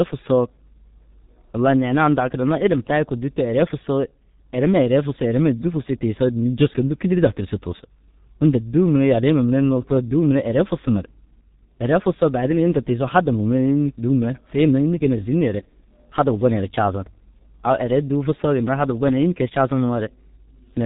fusoo wallai neene inda au kiranummai ilim tayi koo dû te erei fusoo eremai eree fusu eremai dû fusii tiisoo nu juska dô kîdiri daa tûrtu tusug. Inda dûu mire yaliima mire unnu oko dûu mire erei fusu ŋa ru erei fusoo baadin tiisoo hada numa mire înni? Dûu mire kui mire înni keene ru zîneere hadaf goneere caasiŋ. Au erei dûu fusoo ginna hadaf gonee înni kee caasiŋ nuŋoore? Ne